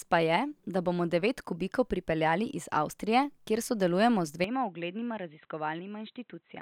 pa je, da bomo devet kubikov pripeljali iz Avstrije, kjer sodelujemo z dvema uglednima raziskovalnima inštitucijama.